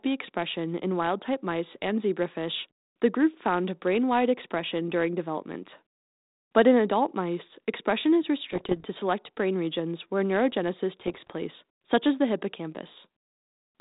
expression in wild type mice and zebrafish, the group found brain wide expression during development. But in adult mice, expression is restricted to select brain regions where neurogenesis takes place, such as the hippocampus.